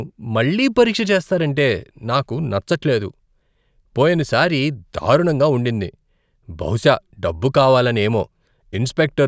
మళ్లీ పరీక్ష చేస్తారంటే నాకు నచ్చట్లేదు. పోయినసారి దారుణంగా ఉండింది. బహుశా డబ్బు కావాలనేమో, ఇన్స్పెక్టర్లు